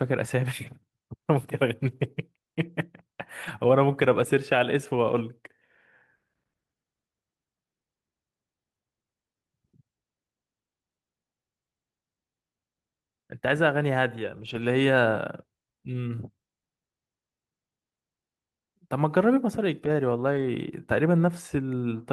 فاكر اسامي ممكن اغني هو انا ممكن ابقى سيرش على الاسم واقول لك انت عايز اغاني هاديه مش اللي هي مم. طب ما تجربي مسار اجباري والله تقريبا نفس التايب